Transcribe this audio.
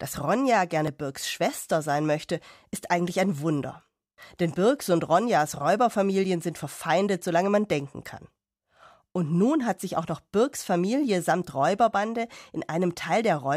Dass Ronja gerne Birgs Schwester sein möchte, ist eigentlich ein Wunder. Denn Birgs und Ronjas Räuberfamilien sind verfeindet, solange man denken kann. Und nun hat sich auch noch Birks Familie samt Räuberbande in einem Teil der